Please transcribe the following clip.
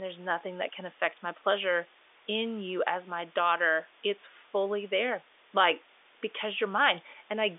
there's nothing that can affect my pleasure in you as my daughter. It's fully there. Like because you're mine. And I